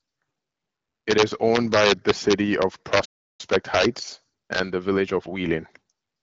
It is owned by the City of Prospect Heights and the Village of Wheeling.